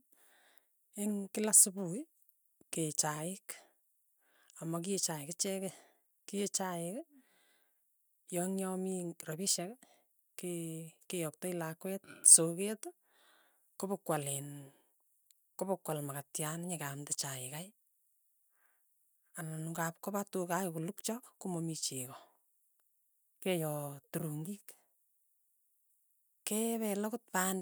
Eng' kila supuhi, kee chaik, ama kiee chaik ichekei, kiee chaik yong'yomii rapishek, ke- keaktai lakwet soket, kopokwal iin kopokwal makatiat nyekeamnde chaik kei, anan ko ng'ap kopa tuka akoi ko lukcha, ko mamii cheko, keyoo turungik, ke peel akot pande,